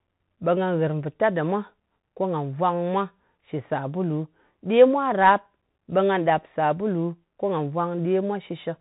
ɓe nga ghɨr vɨtat ɗa mwa, ko nga vwang mwa shɨ sabulu. Ɗe mwa rap, ɓe nga ɗap sàbulu, ko nga vwang ɗe mwa shɨshɨk.